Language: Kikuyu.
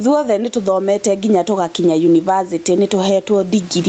ithuothe nĩ tũthomete nginya tũgakinyia yunivasĩtĩ nĩ tũheetwo digiri